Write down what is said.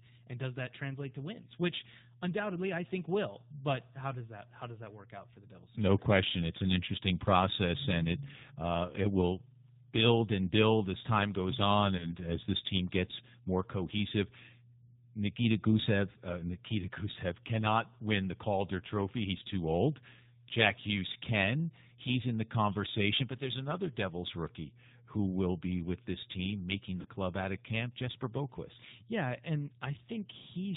And does that translate to wins? Which undoubtedly I think will. But how does that how does that work out for the Devils? No question. It's an interesting process, and it uh, it will build and build as time goes on, and as this team gets more cohesive. Nikita Gusev, uh, Nikita Gusev cannot win the Calder Trophy. He's too old. Jack Hughes can. He's in the conversation, but there's another Devils rookie who will be with this team making the club out of camp, Jesper Boqvist. Yeah, and I think he's